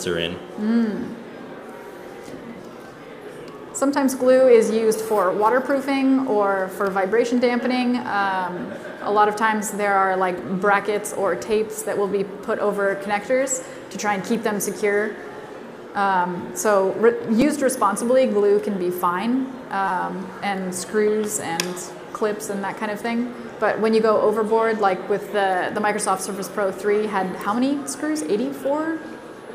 in. Mm. Sometimes glue is used for waterproofing or for vibration dampening. Um, a lot of times there are like brackets or tapes that will be put over connectors to try and keep them secure. Um, so re used responsibly, glue can be fine, um, and screws and clips and that kind of thing. But when you go overboard, like with the, the Microsoft Surface Pro 3 had how many screws? 84